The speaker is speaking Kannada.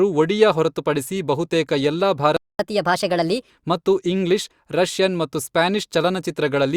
ಒಡಿಯಾ ಹೊರತುಪಡಿಸಿ ಬಹುತೇಕ ಎಲ್ಲಾ ಭಾರತೀಯ ಭಾಷೆಗಳಲ್ಲಿ ಮತ್ತು ಇಂಗ್ಲಿಷ್, ರಷ್ಯನ್ ಮತ್ತು ಸ್ಪ್ಯಾನಿಷ್ ಚಲನಚಿತ್ರಗಳಲ್ಲಿ